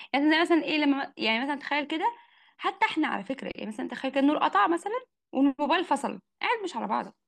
يعني زي مثلا ايه لما يعني مثلا تخيل كده حتى احنا على فكره يعني مثلا تخيل كده النور قطع مثلا والموبايل فصل قاعد مش على بعض